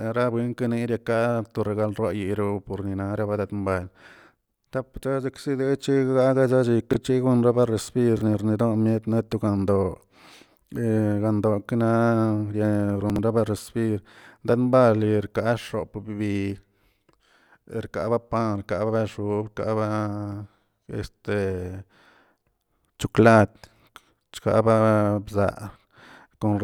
Ra buenkenerika ral to reyeraw reyeroꞌ pornirara barak mbay tap dekzidene cheꞌ bdadachekeꞌ li gongaba recibirni medon miet kabaydo le wendokna wronraba recibir dan bali rkaa xop bibi erpaba parka bexob kava este choklat chkaba bza kon